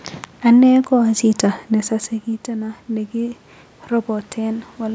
Ane koa jito nesase kiteno nekirotepen